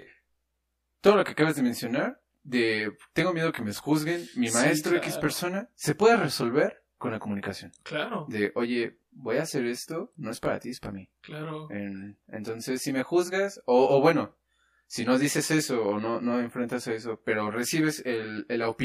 todo lo que acabas de mencionar, de tengo miedo que me juzguen, mi maestro X persona, se puede resolver con la comunicación. Claro. De, oye, voy a hacer esto, no es para ti, es para mí. Claro. entonces, si me juzgas, o, bueno, si no dices eso o no, no enfrentas a eso, pero recibes la